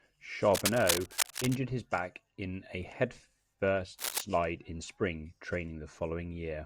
Charboneau injured his back in a headfirst slide in spring training the following year.